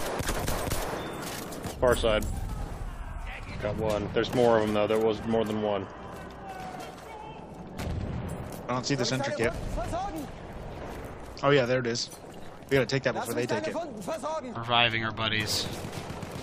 Far side. Got one. There's more of them, though. There was more than one. I don't see this entrance yet. Oh yeah, there it is. We gotta take that before they take it. I'm reviving our buddies.